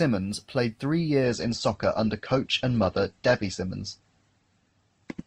Simmons played three years in soccer under coach and mother Debbie Simmons.